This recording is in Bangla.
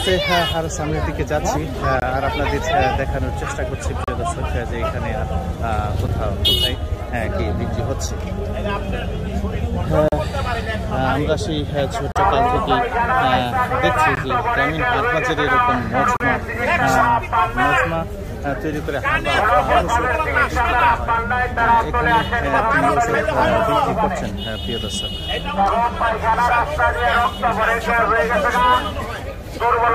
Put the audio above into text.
আস্তে আরো সামনের দিকে যাচ্ছি আর আপনাদের দেখানোর চেষ্টা করছি যে এখানে কোথাও কোথায় কি বিক্রি হচ্ছে আমরা সেই কাল থেকে দেখছি যে গ্রামীণ হাটবাজারে এরকম মজমা মজমা তৈরি করে বিক্রি করছেন প্রিয় দর্শক